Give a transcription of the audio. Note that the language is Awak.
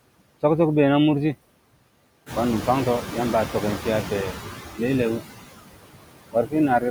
Shɔck-shɔck ɪng bɛɛn ə mʊrshɪ kɔɔn nɪ fəng tɔ Yambə ə shɪ ə bɛ lɛlɛ wɔɔ, kɔrfɪ nə